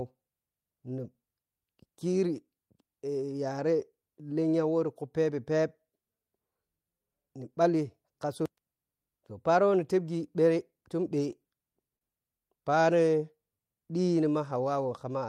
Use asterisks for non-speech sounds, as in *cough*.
ni kiri *hesitation* yare lenya wɔri ku phepeh phep ni bali ka sun toh pharoni tebghi ɓhe ni tun ɓhe phani ɗhinima hauwawu kama